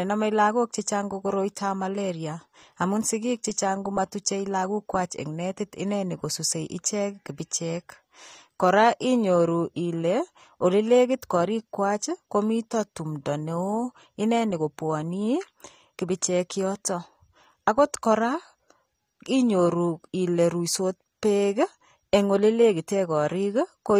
nename lagok chechang' ko Koroito ab malaria amun sigik chechang'komatuche lagok kwach eng' netit ineni kosuse ichek kibichek, koraa inyoru ile ole legit korik kwach komito tumdo neo ineni kopwanii kibichek yotok, akot koraa inyoru ile ruisot peek eng' ole legiten korik